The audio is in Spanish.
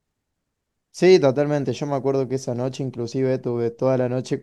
Sí, totalmente. Yo me acuerdo que esa noche inclusive tuve toda la noche